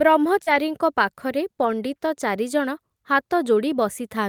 ବ୍ରହ୍ମଚାରୀଙ୍କ ପାଖରେ, ପଣ୍ଡିତ ଚାରିଜଣ ହାତଯୋଡ଼ି ବସିଥାନ୍ତି